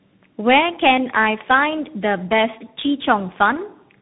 where can I find the best Chee Cheong Fun